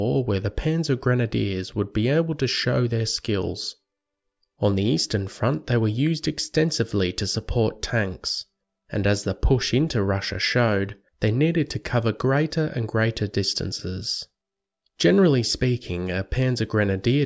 war where the Panzer Grenadiers would be able to show their skills. On the Eastern Front, they were used extensively to support tanks, and as the push into Russia showed, they needed to cover greater and greater distances. Generally speaking, a Panzer Grenadier